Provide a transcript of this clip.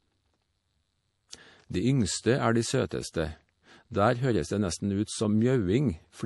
De yngste er de søteste , der høres det nesten ut som mjauing,